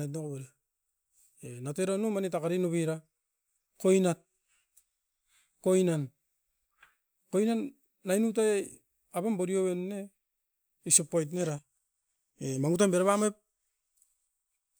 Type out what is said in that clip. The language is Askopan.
nakou e. E nato era no mani takori novin era koinat, koinan. Koinan nai nuit ai apam borio uan ne, isop poit nera. E mangu tan vera baniot